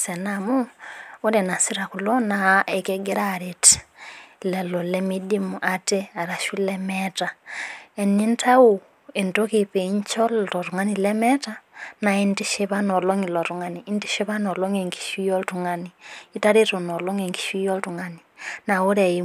ena amu, ore eneasita kulo naa ekegira aaret lelo lemeidimu aate arashu leeeta, enintau entoki niincho ilo lemeeta, naa intishipa ina olong' ilo tung'ani, intishipa ina olong' enkishui oltung'ani, itareto ina olong' enkishui oltung'ani. Naa ore